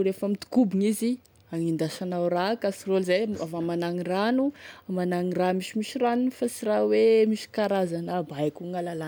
lefa mitokobogny izy agnendasanao raha kaseraoly zay, azo hamanagny rano, hamagnany raha misimisy ranony, fa sy raha hoe misy karazany aby aia koa gn'alalan'olo